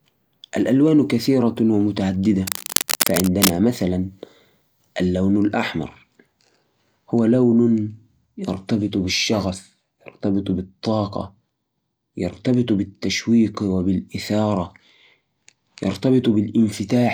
اللون الأحمر مرتبط بالإحتفالات مث الأعراس و المناسبات الخاصة يتبادر إلى ذهن الأزياء التقليدية والتصميمات الزاهية